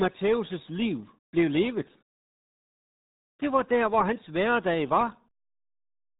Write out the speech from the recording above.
Matthæus' liv blev levet. Det var der, hvor hans hverdag var.